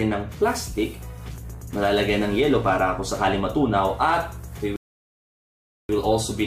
ng plastic. Malalagay ng yelo para kung sakali matunaw at we will also be